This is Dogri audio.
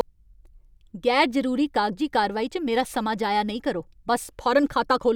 गैर जरूरी कागजी कारवाई च मेरा समां जाया नेईं करो। बस्स फौरन खाता